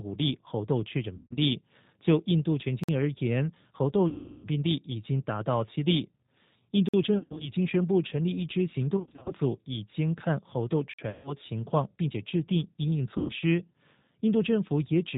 五例猴痘确诊例。就印度全境而言，猴痘病例已经达到七例。印度政府已经宣布成立一支行动小组，以监看猴痘传情况，并且制定应应措施。印度政府也指